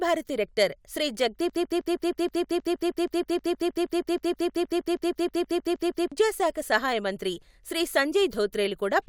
Bharati rector Shri Jagdeep విద్యా శాఖ సహాయ మంత్రి శ్రీ సంజయ్ ధోత్రేలు కూడా